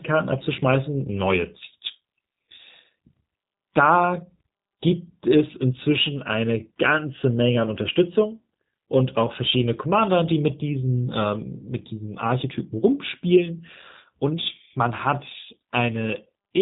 Handkarten abzuschmeißen, neue zieht. Da gibt es inzwischen eine ganze Menge an Unterstützung und auch verschiedene Commander, die mit diesen ähm, mit diesem Archetypen rumspielen und man hat eine